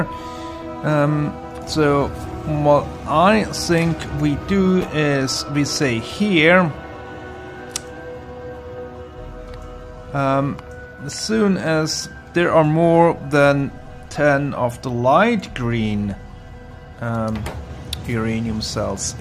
um, so what I think we do is we say here um, as soon as there are more than 10 of the light green um, uranium cells